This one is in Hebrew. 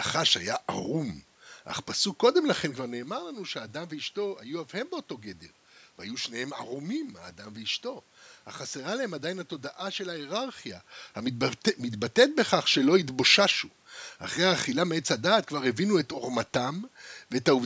והנחש היה ערום. אך פסוק קודם לכן כבר נאמר לנו שהאדם ואשתו היו אף הם באותו גדר, והיו שניהם ערומים, האדם ואשתו, אך חסרה להם עדיין התודעה של ההיררכיה, המתבטאת בכך שלא התבוששו. אחרי האכילה מעץ הדעת כבר הבינו את עורמתם, ואת העובדה